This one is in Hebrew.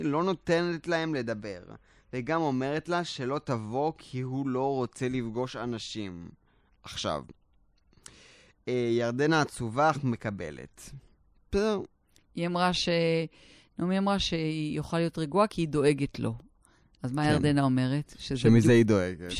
לא נותנת להם לדבר. וגם אומרת לה שלא תבוא כי הוא לא רוצה לפגוש אנשים. עכשיו. אה, ירדנה עצובה אך מקבלת. בסדר. היא אמרה ש... נעמי אמרה שהיא יוכל להיות רגועה כי היא דואגת לו. אז מה כן. ירדנה אומרת? שמזה בדיוק... היא דואגת.